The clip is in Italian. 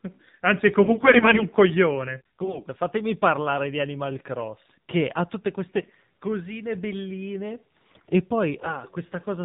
Anzi, comunque rimani un coglione. Comunque, fatemi parlare di Animal Cross, che ha tutte queste cosine belline e poi ha questa cosa